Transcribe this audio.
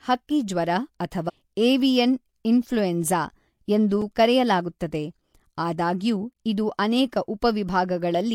"ಹಕ್ಕಿ ಜ್ವರ" ಅಥವಾ "ಏವಿಯನ್ ಇನ್ಫ್ಲುಯೆನ್ಸ" ಎಂದು ಕರೆಯಲಾಗುತ್ತದೆ, ಆದಾಗ್ಯೂ ಇದು ಅನೇಕ ಉಪವಿಭಾಗಗಳಲ್ಲಿ